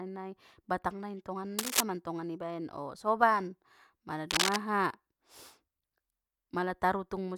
na ninna i batang nai bisa mantong ibaen soban pala dung aha mala tarutung